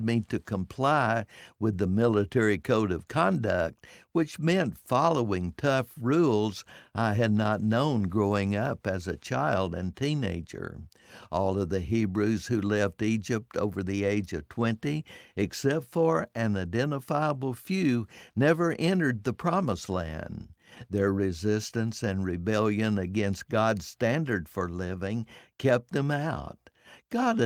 me to comply with the military code of conduct, which meant following tough rules I had not known growing up as a child and teenager. All of the Hebrews who left Egypt over the age of 20, except for an identifiable few, never entered the Promised Land. Their resistance and rebellion against God's standard for living kept them out. God